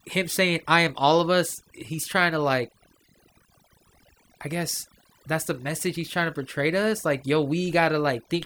him saying, I am all of us, he's trying to, like, I guess that's the message he's trying to portray to us. Like, yo, we gotta, like, think